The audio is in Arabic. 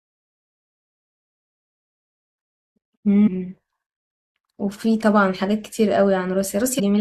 مم. وفي طبعا حاجات كتير قوي عن روسيا روسيا جميلة